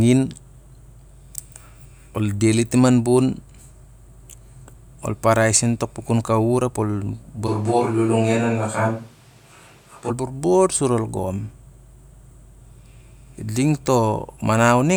palngin ol deel i tim an ban, ol parai sen ta pukan kaur ap ol burbur, ol lalungen an lak an ap ol burbur sur ol gom. Idung to manau